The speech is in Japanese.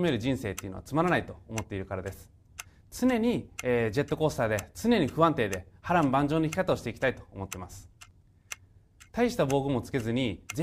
める人生っていうのはつまらないと思っているからです常に、えー、ジェットコースターで常に不安定で波乱万丈の生き方をしていきたいと思ってます大した防具もつけずに